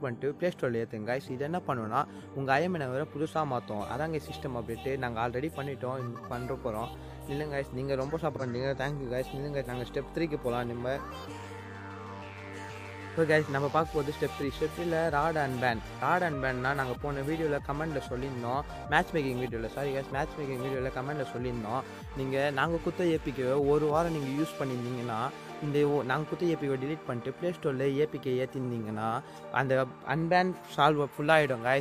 பண்ணிட்டு ப்ளே ஸ்டோரில் ஏற்றுங்க கைஸ் இது என்ன பண்ணுன்னா உங்கள் ஐஎம்எனை வர புதுசாக மாற்றும் அதாங்க சிஸ்டம் அப்டேட்டு நாங்கள் ஆல்ரெடி பண்ணிட்டோம் பண்ணுற போகிறோம் இல்லைங்க கைஸ் நீங்கள் ரொம்ப சப்போர்ட் பண்ணுறீங்க தேங்க்யூ கைஸ் இல்லைங்க நாங்கள் ஸ்டெப் த்ரீக்கு போகலாம் நம்ம ஸோ கேஸ் நம்ம பார்க்க போது ஸ்டெப் த்ரீ ஸ்டெப் த்ரீல ராட் அண்ட் பேன் ராட் அண்ட் பேன்னா நாங்கள் போன வீடியோவில் கமெண்ட்டில் சொல்லியிருந்தோம் மேட்ச் மேக்கிங் வீடியோவில் சாரி கேஸ் மேட்ச் மேக்கிங் வீடியோவில் கமெண்ட்டில் சொல்லியிருந்தோம் நீங்கள் நாங்கள் குத்த ஏபிக்கை ஒரு வாரம் நீங்கள் யூஸ் பண்ணியிருந்தீங்கன்னா இந்த நாங்கள் குத்த ஏபிக்கை டிலீட் பண்ணிட்டு ப்ளே ஸ்டோரில் ஏபிக்கை ஏற்றிருந்தீங்கன்னா அந்த அன்பேன் சால்வ் ஃபுல்லாகிடும் கைஸ்